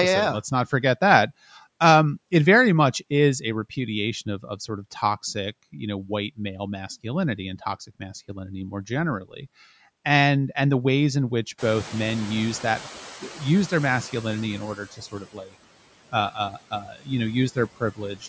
episode. yeah. Let's not forget that. Um, it very much is a repudiation of of sort of toxic, you know, white male masculinity and toxic masculinity more generally, and and the ways in which both men use that use their masculinity in order to sort of like uh, uh, uh, you know, use their privilege